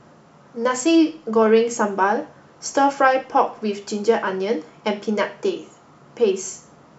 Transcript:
Nasi Goreng Sambal stir fry pork with ginger onion and peanut this paste